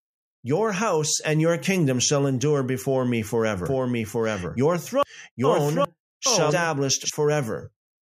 Your house and your kingdom shall endure before me forever. Your throne shall be established forever.